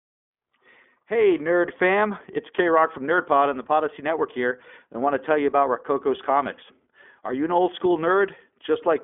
Hey, Nerd fam, it's K Rock from NerdPod and the Podyssey Network here, and I want to tell you about Rococo's Comics. Are you an old school nerd, just like